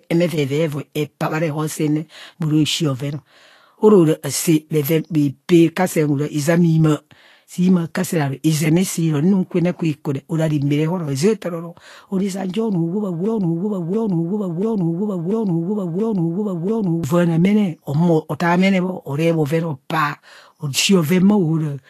eme vevevoi epa bha reho sanne moro shi bhoven, orora asaa bhwen bhapee kasen hora izem imaa, si imaa kasen aru izem isi ro nang kwene kwi kure ora rạạ ma rehoro, hoza otaroro ora izam ja onọọ o wap awap movanaa mene, ohumo ataa mene bho orep bhoven apaa, oshi bhoven bha ohora